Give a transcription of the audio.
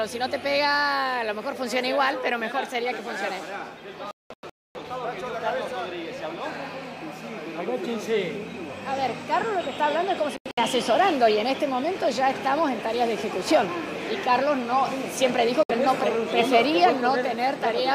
si no te pega, a lo mejor funciona igual, pero mejor sería que funcione. A ver, Carlos lo que está hablando es como si, eh, asesorando y en este momento ya estamos en tareas de ejecución. Y Carlos no siempre dijo que él no prefería no tener tareas